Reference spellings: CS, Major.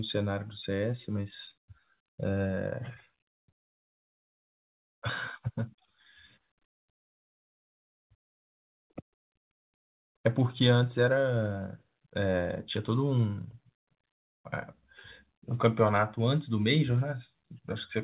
o cenário do CS, mas é é porque antes era é, tinha todo um, ah, um campeonato antes do Major, né? Acho que você